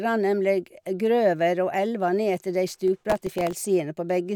rant nemlig grøver og elver nedetter de stupbratte fjellsidene på begge